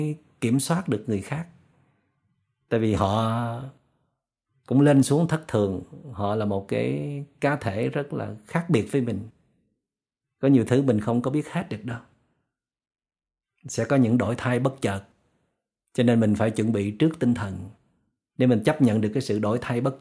kiểm soát được người khác tại vì họ cũng lên xuống thất thường họ là một cái cá thể rất là khác biệt với mình có nhiều thứ mình không có biết hết được đâu sẽ có những đổi thay bất chợt cho nên mình phải chuẩn bị trước tinh thần để mình chấp nhận được cái sự đổi thay bất